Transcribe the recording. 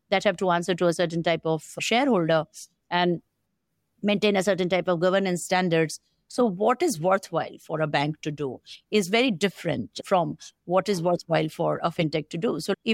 that have to answer to a certain type of shareholder and maintain a certain type of governance standards so what is worthwhile for a bank to do is very different from what is worthwhile for a fintech to do so